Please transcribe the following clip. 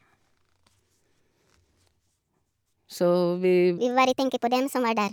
Så vi vi bare tenker på dem som er der.